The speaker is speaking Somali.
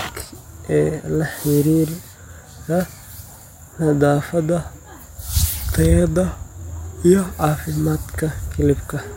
ee la xiriira nadaafadda, tayada, iyo caafimaadka hilibka.